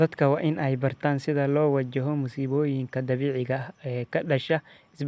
Dadka waa in ay bartaan sida loo wajaho musiibooyinka dabiiciga ah ee ka dhashay